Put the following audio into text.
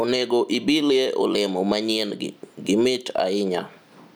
onego ibilye olemo manyien gi, gimit ahinya